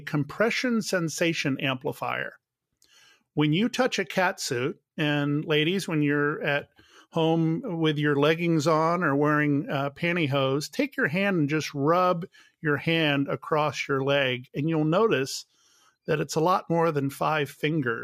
compression sensation amplifier. When you touch a catsuit, and ladies, when you're at home with your leggings on or wearing uh, pantyhose, take your hand and just rub your hand across your leg, and you'll notice that it's a lot more than five fingers.